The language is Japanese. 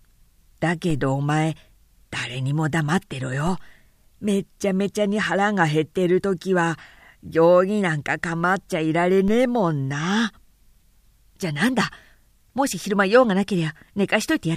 だけどお前誰にも黙ってろよめっちゃめちゃに腹が減ってる時は行儀なんか構っちゃいられねえもんなじゃあなんだもし昼間用がなけりゃ寝かしといてや